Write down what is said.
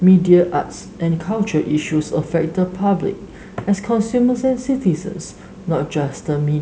media arts and culture issues affect the public as consumers and citizens not just the media